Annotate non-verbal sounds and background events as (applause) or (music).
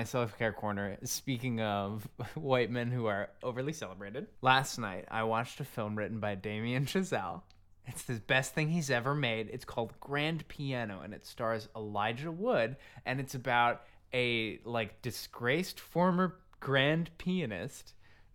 self care corner. Speaking of (laughs) white men who are overly celebrated, last night I watched a film written by Damien Chazelle it's the best thing he's ever made. It's called Grand Piano and it stars Elijah Wood and it's about a like disgraced former grand pianist